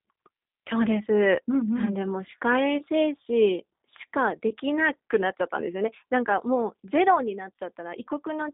そうです。うんうん、なんでも歯科衛生士しかできなくなっちゃったんですよね。なんかもうゼロになっちゃったら異国の